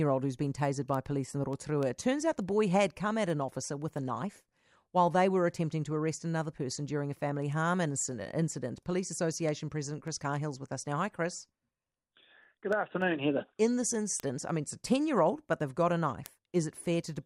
year old who's been tasered by police in Rotorua. It turns out the boy had come at an officer with a knife while they were attempting to arrest another person during a family harm incident. Police Association President Chris Cahill's with us now. Hi, Chris. Good afternoon, Heather. In this instance, I mean, it's a 10 year old, but they've got a knife. Is it fair to